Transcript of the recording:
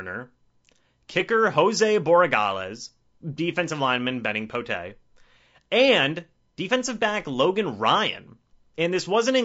Turner, kicker Jose Borregales, defensive lineman Benning Pote, and defensive back Logan Ryan. And this wasn't